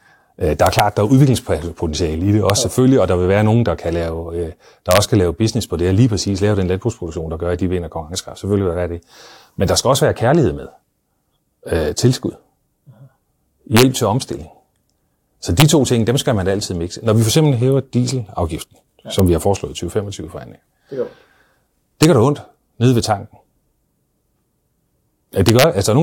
Øh, der er klart, der er udviklingspotentiale i det også selvfølgelig, og der vil være nogen, der, kan lave, der også kan lave business på det, og lige præcis lave den landbrugsproduktion, der gør, at de vinder konkurrencekraft. Selvfølgelig vil det. Men der skal også være kærlighed med. Øh, tilskud. Hjælp til omstilling. Så de to ting, dem skal man altid mixe. Når vi for eksempel hæver dieselafgiften, ja. som vi har foreslået i 2025 forhandlinger, det gør det ondt nede ved tanken. Ja, det gør, altså, der er nogen,